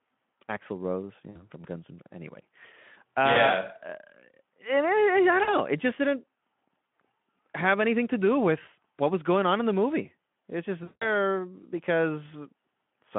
Axl Rose, you from Guns and anyway. Uh, yeah, it, uh, uh, I don't know. It just didn't have anything to do with what was going on in the movie. It's just there because